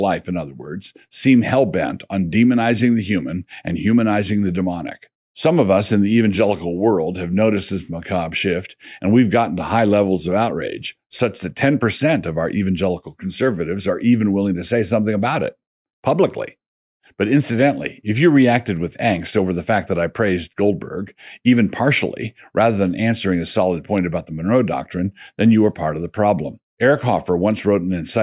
life, in other words, seem hell bent on demonizing the human and humanizing the demonic. Some of us in the evangelical world have noticed this macabre shift, and we've gotten to high levels of outrage, such that 10% of our evangelical conservatives are even willing to say something about it publicly. But incidentally, if you reacted with angst over the fact that I praised Goldberg, even partially, rather than answering a solid point about the Monroe Doctrine, then you are part of the problem. Eric Hoffer once wrote an insightful